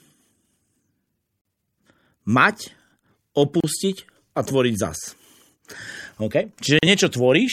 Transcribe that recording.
mať, opustiť a tvoriť zas. Okay? Čiže niečo tvoríš,